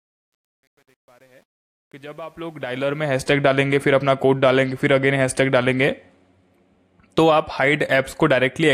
यहाँ पे अभी स्क्रीन पे देख पा रहे हैं कि जब आप लोग डायलर में हैशटैग डालेंगे फिर अपना कोड डालेंगे फिर अगेन हैशटैग डालेंगे तो आप हाइड ऐप्स को डायरेक्टली